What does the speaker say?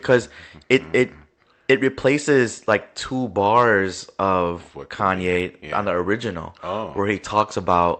because it it mm-hmm it replaces like two bars of what, Kanye yeah. on the original, oh. where he talks about